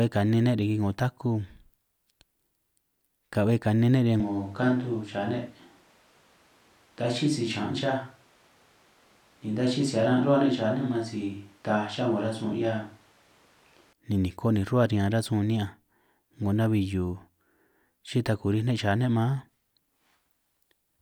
kanin riki ne' 'ngo taku ka'be kanin ne' riñan 'ngo kandu cha ne' ta chi'i si chiñan' chaj ni ta chi'i si aran' rruhua ne' cha' ne' man si taj chaj 'ngo rasun ki'hia ni niko nin' rruhua riñan rasun ni'ñanj 'ngo na'hui hiu chi'i ta kurij ne' cha ne' man ánj.